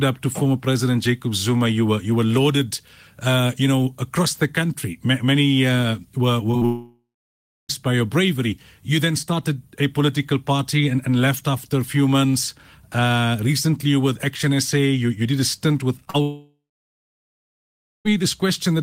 up to former President Jacob Zuma. You were you were lauded, uh, you know, across the country. M- many uh, were, were, by your bravery. You then started a political party and, and left after a few months. Uh, recently, with Action SA, you, you did a stint with OUTA be this question that,